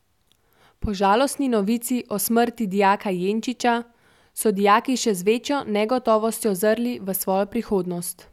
Po žalostni novici o smrti dijaka Jenčiča so dijaki še z večjo negotovostjo zrli v svojo prihodnost.